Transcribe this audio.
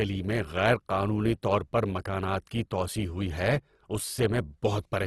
گلی میں غیر قانونی طور پر مکانات کی توسیع ہوئی ہے اس سے میں بہت